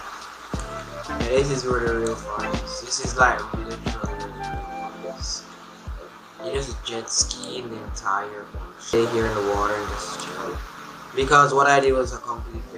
where the real fun is. This is like literally really, the real fun You just jet ski in the entire stay here in the water and just chill. Because what I did was a complete